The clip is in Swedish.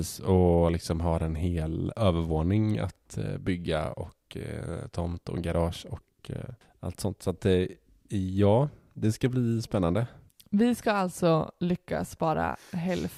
och liksom har en hel övervåning att eh, bygga och eh, tomt och garage och eh, allt sånt. Så att ja, det ska bli spännande. Vi ska alltså lyckas spara